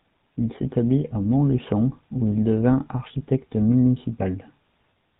Il s'établit à Montluçon où il devient architecte municipal.